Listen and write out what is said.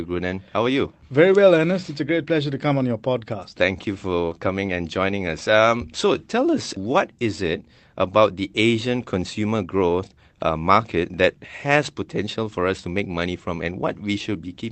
Nirgunan. How are you? Very well, Ernest. It's a great pleasure to come on your podcast. Thank you for coming and joining us. Um, so, tell us what is it about the Asian consumer growth uh, market that has potential for us to make money from, and what we should be keeping